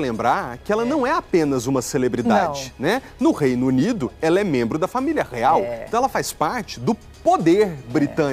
lembrar que ela é. não é apenas uma celebridade, não. né? No Reino Unido, ela é membro da família real, é. então ela faz parte do poder é. britânico.